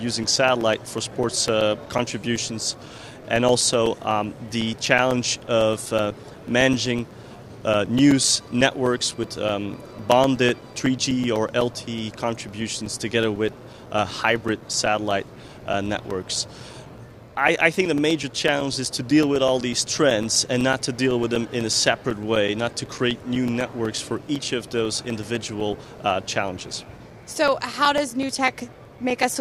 using satellite for sports contributions and also um, the challenge of uh, managing uh, news networks with um, bonded 3G or LTE contributions together with uh, hybrid satellite networks. I, I, think the major challenge is to deal with all these trends and not to deal with them in a separate way, not to create new networks for each of those individual uh, challenges. So how does Newtec make a